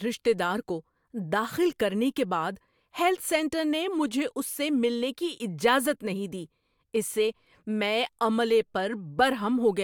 رشتے دار کو داخل کرنے کے بعد ہیلتھ سینٹر نے مجھے اس سے ملنے کی اجازت نہیں دی۔ اس سے میں عملے پر برہم ہو